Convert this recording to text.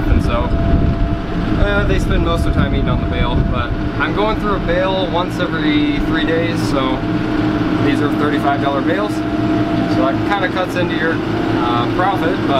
and so uh, they spend most of the time eating on the bale, but I'm going through a bale once every three days, so these are $35 bales. So that kind of cuts into your uh, profit, but